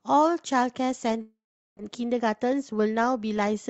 all childcare centres and kindergartens will now be license